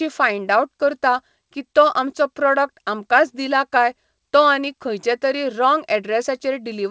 find out करता की तो आमचो प्रोडक्ट आमकांच दिलां कांय तो आनी खंयचें तरी रोंग अेड्ररेसाचेर डिलिव्हर